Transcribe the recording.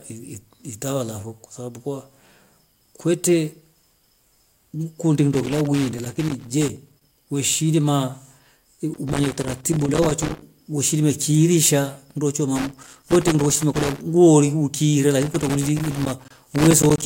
itawala kwete kundi ngile kiundo kila ukundi weshhiilima ndo cha maana hukundi ukiiresho ndo chomanimamu kwete ndo ukundi ukire lakini kwete ndacho